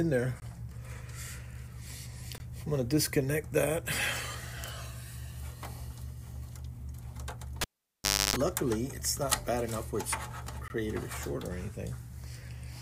in there. I'm gonna disconnect that. luckily, it's not bad enough where it's created a short or anything.